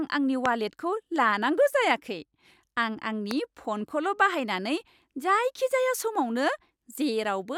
आंनि वालेटखौ लांनांगौ जायाखै। आं आंनि फ'नखौल' बाहायनानै जायखिजाया समावनो जेरावबो